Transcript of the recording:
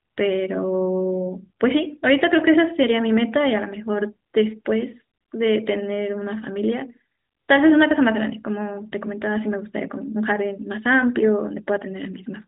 Pero pues sí, ahorita creo que esa sería mi meta y a lo mejor después de tener una familia, tal vez una casa más grande, como te comentaba, sí me gustaría con un jardín más amplio donde pueda tener a mis